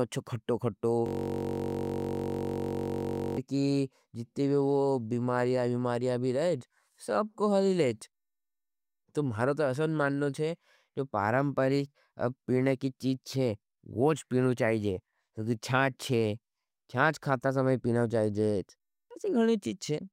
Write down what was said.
अच्छो खटो-ख़टो, की जिति वे वो बिमारिया-विमारिया भी रहेज, सब को हरी लेज। तुम मारो तो असन माननो छे, तो पारंपरित पीने की चीच छे, वोज पीनो चाहिजे, तो कि चाँच छे, चाँच खाता समय पीनो चाहिजे, असी गणी चीच छे।